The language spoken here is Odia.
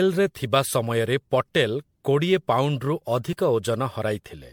ଜେଲ୍‌ରେ ଥିବା ସମୟରେ ପଟେଲ୍ କୋଡ଼ିଏ ପାଉଣ୍ଡ୍‌ରୁ ଅଧିକ ଓଜନ ହରାଇଥିଲେ ।